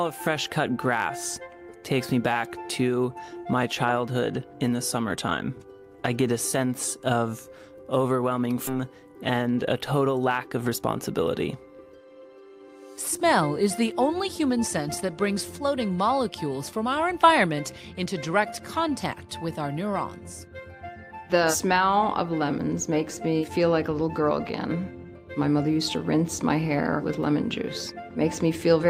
of fresh cut grass takes me back to my childhood in the summertime. I get a sense of overwhelming freedom and a total lack of responsibility. Smell is the only human sense that brings floating molecules from our environment into direct contact with our neurons. The smell of lemons makes me feel like a little girl again. My mother used to rinse my hair with lemon juice. Makes me feel very